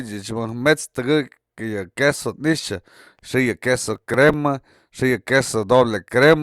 ëch mëj met's tëkëk mëjk yë queso ni'xä xi'i yë queso crema, xi'i yë queso doblre crema,